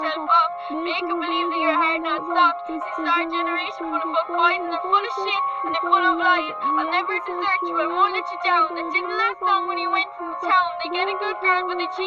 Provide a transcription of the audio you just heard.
yourself off. Make him believe that your heart not stopped. This is our generation full of boys and they're full of shit and they're full of lies. I'll never desert you, I won't let you down. That didn't last long when you town. They get a good girl, but they cheat